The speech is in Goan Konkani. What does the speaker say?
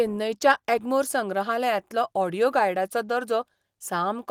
चेन्नयच्या एग्मोर संग्रहालयांतलो ऑडियो गायडाचो दर्जो सामको